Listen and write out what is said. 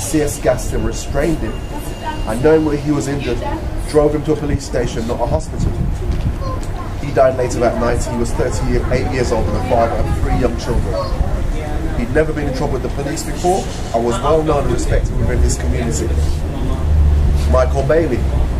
gassed him, restrained him, and knowing where he was injured, drove him to a police station, not a hospital. He died later that night. He was 38 years old and a father of three young children. He'd never been in trouble with the police before and was well known and respected within his community. Michael Bailey,